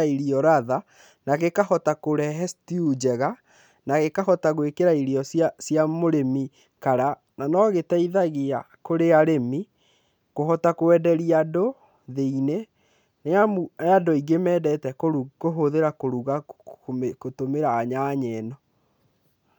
irio ladha na gĩkahota kũrehe stew njega, na gĩkahota gwĩkĩra irio cia mũrĩmi colour. Na no gĩteithagia kũrĩ arĩmi kũhota kwenderia andũ, nĩ amu nĩ andũ aingĩ mendete kũhũthĩra kũruga gũtũmĩra nyanya ĩno.